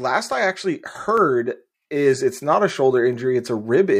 last I actually heard is it's not a shoulder injury; it's a rib